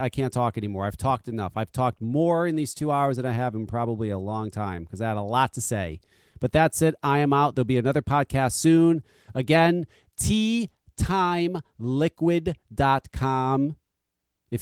I can't talk anymore. I've talked enough. I've talked more in these 2 hours than I have in probably a long time cuz I had a lot to say. But that's it. I am out. There'll be another podcast soon. Again, T teatimeliquid.com. If